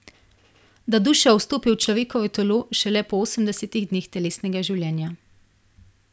Da duša vstopi v človekovo telo šele po osemdesetih dneh telesnega življenja.